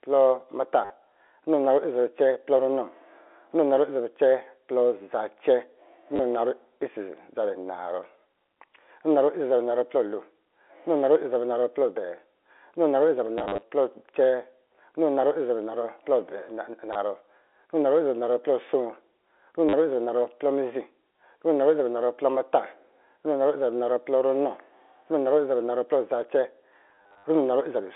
plɔ muta, runo narɔ ɔsɔ̄ zabɛ acɛɛ plɔ ranɔ, runo narɔ ɔsɔ̄ zabɛ acɛɛ plɔ zacɛ, runo narɔ ɔsɔ̄ zabɛ acɛɛ plɔ navɔ, runo narɔ ɔsɔ̄ zabɛ acɛɛ plɔ lon, runo narɔ ɔsɔ̄ zabɛ acɛɛ plɔ asoo, runo narɔ ɔsɔ̄ zabɛ acɛɛ plɔ acɛɛ, runo narɔ ɔsɔ̄ zabɛ narɔ plɔ narɔ, runo narɔ ɔsɔ̄ zabɛ narɔ plɔ asoo, runo narɔ ɔsɔ̄ zabɛ narɔ plɔ mizi, runo narɔ ɔsɔ̄ zabɛ narɔ plɔ muta, runo narɔ ɔsɔ̄ zabɛ narɔ plɔ mudo, runo narɔ ɔsɔ̄ zabɛ narɔ plɔ zacɛ, runo narɔ ɔsɔ̄ zabɛ